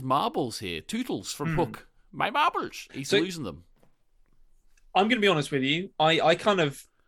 marbles here. Tootles from mm. Hook. My marbles. He's so, losing them. I'm going to be honest with you. I, I kind of